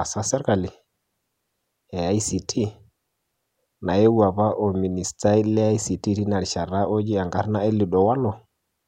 sirkali, e ICT, naewuo apa orministai le ICT tinarishata oji enkarna Eliud Owalo,